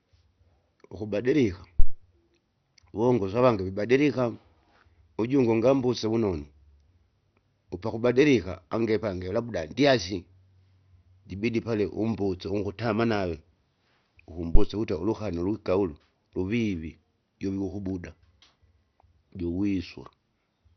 Ukubadilika, wongoso avange vibadilika, ujungi ungambuse vunonu, upakubadilika ange pangi labda ndyasi ndibidi pale umbusu ungutama nave, ukumbusa wita ulukani lwika ulu luvivi juvikukubuda. Juwiswa,